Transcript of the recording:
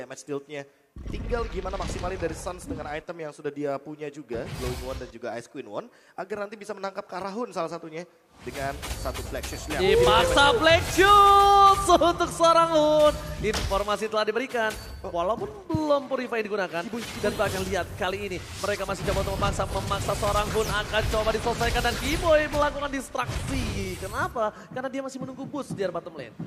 damage dealnya. Tinggal gimana maksimalin dari Suns dengan item yang sudah dia punya juga. Glowing One dan juga Ice Queen One. Agar nanti bisa menangkap Karahun salah satunya dengan satu Black Shoes-nya. Dipaksa Black Shoes untuk seorang Hun. Informasi telah diberikan, walaupun belum Purify digunakan. Dan bahkan lihat kali ini mereka masih coba untuk memaksa, memaksa seorang Hun akan coba diselesaikan. Dan Kiboy melakukan distraksi. Kenapa? Karena dia masih menunggu boost di arah bottom lane.